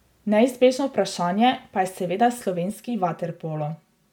Neizbežno vprašanje pa je seveda slovenski vaterpolo.